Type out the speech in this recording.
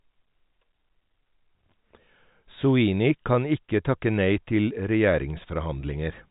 Soini kan ikke takke nei til regjeringsforhandlinger.